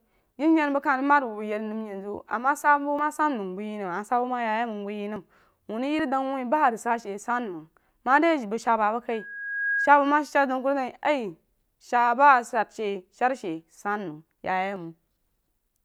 janajana məng kah rig bad bəng, bəg yari nəm yen zu ama sa bu ma sanməng bəng yi nəm ama sa bu ma yayi məng bəng yi nəm wuu reyeri rig dəng wu wuh ba rig sah shi sanməng ma di bəng shaa ba abu kai shaa bəng ma shadshār zeun ku rig dəng fyi ah shaa ba a shadshe shar she sid məng yayi məng